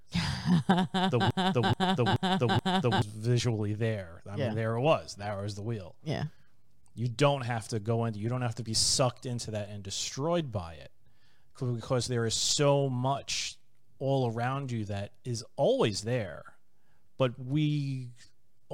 the visually there. I yeah. mean, there it was. There was the wheel. Yeah. You don't have to go into, you don't have to be sucked into that and destroyed by it because there is so much all around you that is always there. But we